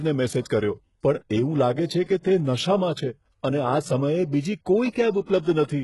Message કર્યો પણ એવું લાગે છે કે તે નશામાં છે અને આ સમયે બીજી કોઈ કેબ ઉપલબ્ધ નથી.